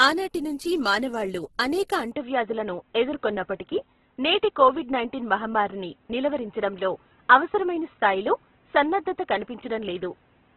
ఆనాటినుంచీ మానవాళ్ళు అనేక అంటువ్యాధులను ఎదుర్కొన్నప్పటికీ, నేటి కోవిడ్ నైంటీన్ మహమ్మారిని నిలువరించడంలో అవసరమైన స్థాయిలో సన్నద్ధత కనిపించడం లేదు.